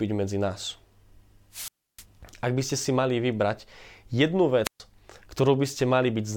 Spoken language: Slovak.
medzi nás. Ak by ste si mali vybrať jednu vec, ktorou by ste mali byť